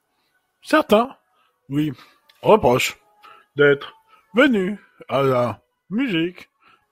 Certains lui reprochent d'être venu à la musique